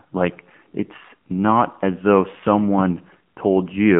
Like it's not as though someone told you,